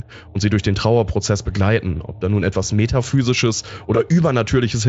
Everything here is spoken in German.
und sie durch den Trauerprozess begleiten. Ob da nun etwas Metaphysisches oder Übernatürliches